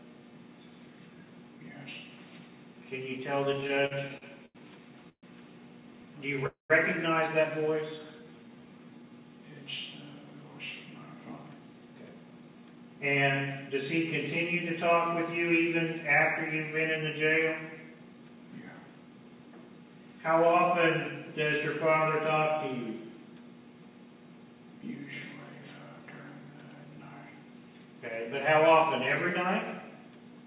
Yes. Can you tell the judge? Do you recognize that voice? And does he continue to talk with you even after you've been in the jail? Yeah. How often does your father talk to you? Usually uh, during the night. Okay, but how often? Every night?